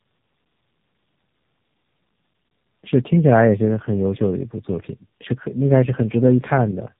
是听起来也是很优秀的一部作品，是很应该是很值得一看的。